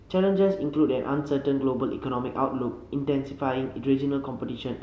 challenges include an uncertain global economic outlook intensifying regional competition